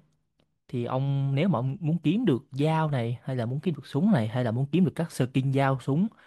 thì ông nếu mà ông muốn kiếm được dao này hay là muốn kiếm được súng này hay là muốn kiếm được các skin dao súng